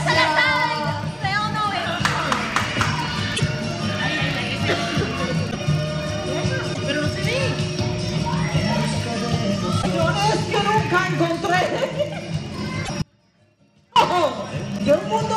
de un mundo